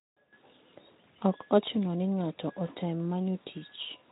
Ok ochuno ni ng'ato otem manyo tich.